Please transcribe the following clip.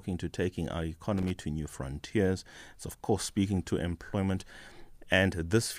to taking our economy to new frontiers, it's of course speaking to employment. And this